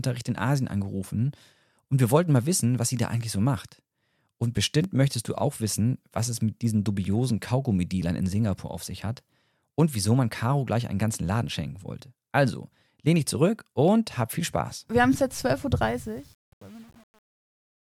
Unterricht in Asien angerufen und wir wollten mal wissen, was sie da eigentlich so macht. Und bestimmt möchtest du auch wissen, was es mit diesen dubiosen Kaugummi-Dealern in Singapur auf sich hat und wieso man Caro gleich einen ganzen Laden schenken wollte. Also, lehn dich zurück und hab viel Spaß. Wir haben es jetzt 12.30 Uhr. Wollen wir nicht mal versuchen, Caro